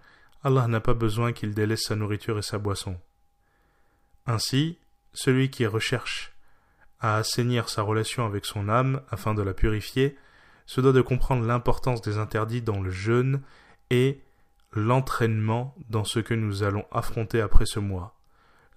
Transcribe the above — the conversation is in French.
Allah n'a pas besoin qu'il délaisse sa nourriture et sa boisson. Ainsi, celui qui recherche à assainir sa relation avec son âme afin de la purifier, se doit de comprendre l'importance des interdits dans le jeûne et l'entraînement dans ce que nous allons affronter après ce mois